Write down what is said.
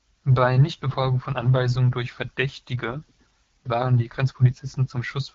Bei Nichtbefolgung von Anweisungen durch Verdächtige waren die Grenzpolizisten zum